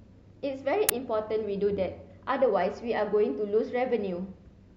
it's very important we do that otherwise we are going to lose revenue